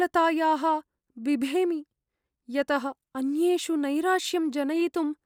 असफलतायाः बिभेमि, यतः अन्येषु नैराश्यं जनयितुं